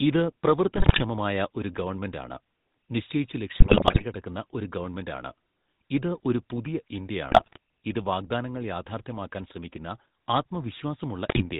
ഇത് പ്രവർത്തനക്ഷമമായ ഒരു ഗവൺമെന്റാണ്, നിശ്ചയിച്ച ലക്ഷ്യങ്ങൾ മറികടക്കുന്ന ഒരു ഗവൺമെന്റാണ്, ഇത് ഒരു പുതിയ ഇന്ത്യയാണ്, ഇത് വാഗ്ദാനങ്ങൾ യാഥാർത്ഥ്യമാക്കാൻ ശ്രമിക്കുന്ന ആത്മവിശ്വാസമുള്ള ഇന്ത്യയാണ്.